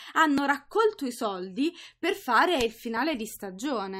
hanno raccolto i soldi per fare il finale di stagione.